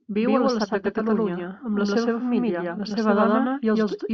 Viu a l'estat de Catalunya, amb la seva família, la seva dona i